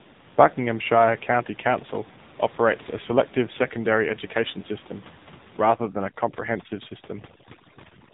Buckinghamshire County Council operates a selective secondary education system, rather than a comprehensive system.